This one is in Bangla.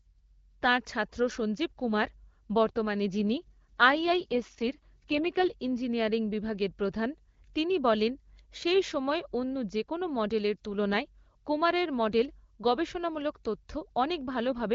তাঁর ছাত্র সঞ্জীব কুমার, বর্তমানে যিনি আইআইএসসির কেমিক্যাল ইঞ্জিনিয়ারিং বিভাগের প্রধান, তিনি বলেন, সেই সময়ে অন্য যেকোনও মডেলের তুলনায় কুমারের মডেল গবেষণামূলক তথ্য অনেক ভালোভাবে